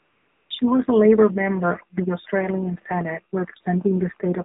She was a Labor member of the Australian Senate representing the state of